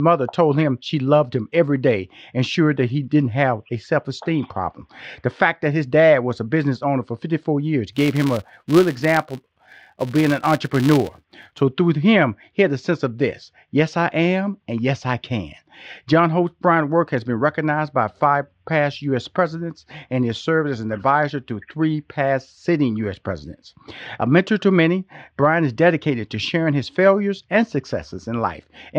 mother told him she loved him every day ensured that he didn't have a self esteem problem. The fact that that his dad was a business owner for 54 years gave him a real example of being an entrepreneur. So through him, he had a sense of this. Yes, I am, and yes, I can. John Hope Bryant's work has been recognized by five past U.S. presidents and has served as an advisor to three past sitting U.S. presidents. A mentor to many, Bryant is dedicated to sharing his failures and successes in life